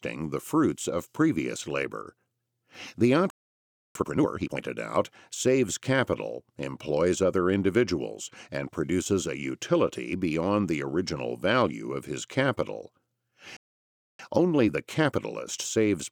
the fruits of previous labor, the entrepreneur, he pointed out, saves capital, employs other individuals, and produces a utility beyond the original value of his capital. Only the capitalist saves